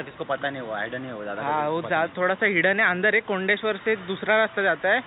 किसको पता नहीं हुआ हाइडन नहीं हुआ ज़्यादा हाँ वो ज़्यादा थोड़ा सा हिडन है अंदर है कोंडेश्वर से दूसरा रास्ता जाता है